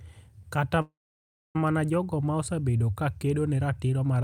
Kata mana jogo ma osebedo ka kedo ne ratiro mar